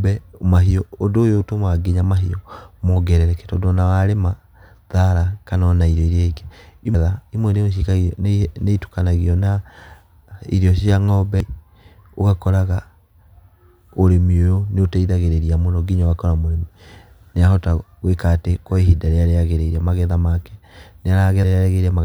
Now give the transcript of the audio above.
mahiũ. Ũndũ ũyũ ũtũmaga nginya mahiũ mongerereke tondũ ona warĩma thara kana ona irio iria ingĩ, imwe wagetha imwe nĩ itukanagio na irio cia ng'ombe ũgakoraga ũrĩmi ũyũ nĩ ũteithagĩrĩria mũno nginya ũgakora mũrĩmi nĩ arahota gwĩka atĩ kwa ihinda rĩrĩa rĩagĩrĩire. Magetha make nĩ aragetha rĩrĩa rĩagĩrĩire